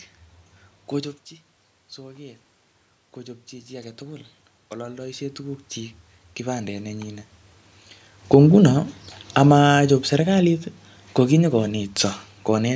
kochopchi soket, kochopchi chi age tugul ole aldaishe tuguk chik, kibandet nenyinet. Ko nguno, amachop serikalit, ko kinyikonetso, konet